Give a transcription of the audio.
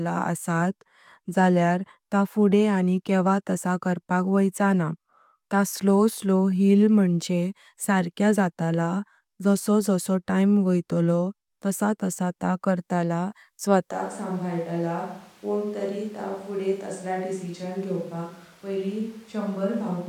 असत जाल्यार ता फुढे आणी केवा तासा करपाक वैचा न्ह। ता स्लो स्लो हील मुँजे सर्क्या जातला जासो जासो टाइम वोईतलो तासा तासा ता कर्तला स्वतक संभाल्तला पण तरी ता फुढे तसला डिसीज़न घ्योवच्या पैली शंभर फुटी